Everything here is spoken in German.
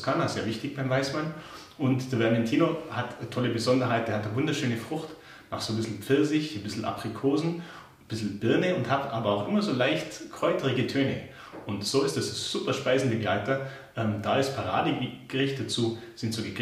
Toskana sehr wichtig beim Weißwein. Und der Vermentino hat eine tolle Besonderheit, der hat eine wunderschöne Frucht, nach so ein bisschen Pfirsich, ein bisschen Aprikosen, ein bisschen Birne und hat aber auch immer so leicht kräuterige Töne. Und so ist das ein super Speisenbegleiter. Ähm, da ist Paradegericht dazu, sind so